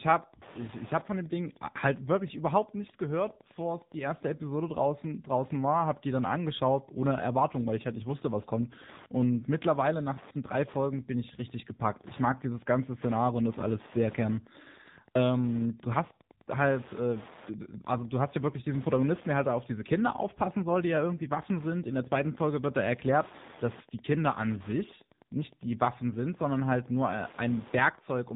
habe ich, ich habe von dem Ding halt wirklich überhaupt nicht gehört, bevor die erste Episode draußen draußen war, habe die dann angeschaut ohne Erwartung, weil ich halt nicht wusste, was kommt. Und mittlerweile nach diesen drei Folgen bin ich richtig gepackt. Ich mag dieses ganze Szenario und das alles sehr gern. Ähm, du hast halt äh, also du hast ja wirklich diesen Protagonisten, der halt auf diese Kinder aufpassen soll, die ja irgendwie Waffen sind. In der zweiten Folge wird da erklärt, dass die Kinder an sich nicht die Waffen sind, sondern halt nur äh, ein Werkzeug,